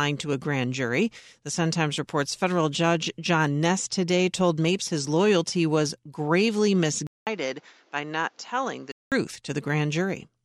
lying to a grand jury. The Sun Times reports federal judge John Kness today told Mapes his loyalty was gravely misguided by not telling the truth to the grand jury.